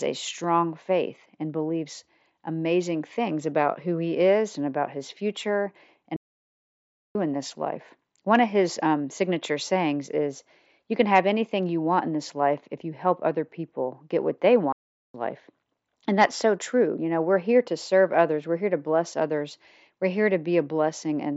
a strong faith and believes amazing things about who he is and about his future and do in this life. One of his um, signature sayings is, you can have anything you want in this life if you help other people get what they want life. And that's so true. You know, we're here to serve others, we're here to bless others, we're here to be a blessing and